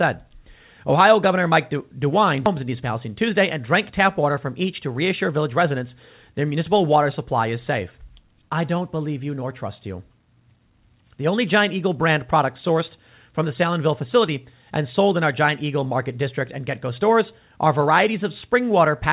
said. Ohio Governor Mike DeWine homes in East Palestine Tuesday and drank tap water from each to reassure village residents their municipal water supply is safe. I don't believe you nor trust you. The only Giant Eagle brand product sourced from the Salineville facility and sold in our Giant Eagle Market District and GetGo stores are varieties of spring water